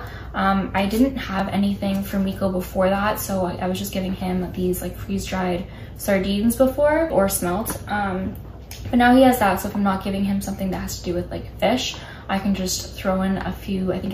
Um, I didn't have anything for Miko before that, so I, I was just giving him these like freeze-dried sardines before or smelt. Um, but now he has that, so if I'm not giving him something that has to do with like fish, I can just throw in a few, I think